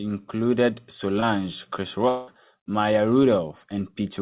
included Solange, Chris Rock, Maya Rudolph, and Pete